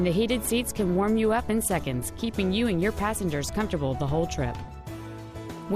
the heated seats can warm you up in seconds, keeping you and your passengers comfortable the whole trip.